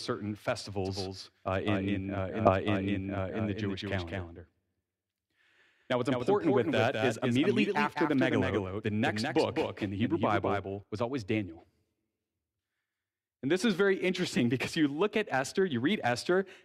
certain festivals uh, in, uh, in the Jewish calendar. Now, what's important with that is immediately after the Megilloth, the next book in the Hebrew Bible was always Daniel. And this is very interesting because you look at Esther, you read Esther,